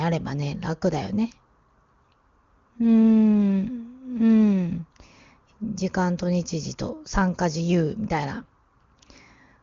あればね、楽だよね。うーん、うん。時間と日時と参加自由みたいな